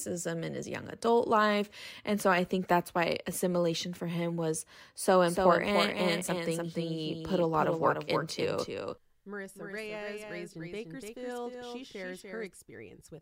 racism in his young adult life and so i think that's why assimilation for him was so important and something he put a lot of work into marissa reyes raised in bakersfield she shares her experience with